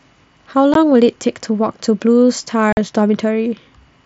How Long Will IT Take to Walk to Blue Stars Dormitory